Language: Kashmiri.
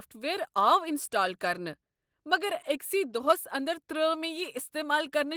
وییر آو انسٹال کرنہٕ مگر أکسٕے دۄہس اندر ترٲو مےٚ یہ استعمال کرنٕچ